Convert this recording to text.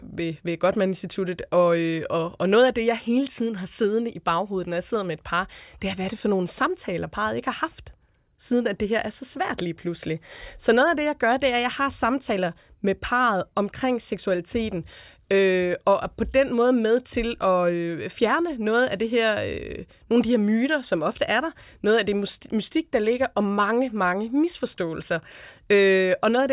ved, ved Gottman Instituttet. Og, øh, og, og noget af det, jeg hele tiden har siddende i baghovedet, når jeg sidder med et par, det er, hvad er det for nogle samtaler, parret ikke har haft? siden at det her er så svært lige pludselig. Så noget af det, jeg gør, det er, at jeg har samtaler med parret omkring seksualiteten, øh, og på den måde med til at øh, fjerne noget af det her, øh, nogle af de her myter, som ofte er der, noget af det mystik, der ligger, og mange, mange misforståelser. Øh, og noget af det,